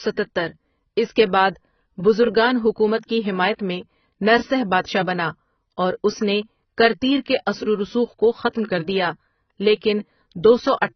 ستتر اس کے بعد بزرگان حکومت کی حمایت میں نرسہ بادشاہ بنا، اوراس نے کرتیر کے اثر ورسوخ کوختم کردیا لیکن دو سو